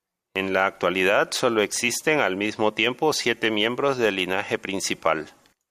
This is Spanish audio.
En la actualidad solo existen al mismo tiempo siete miembros del linaje principal.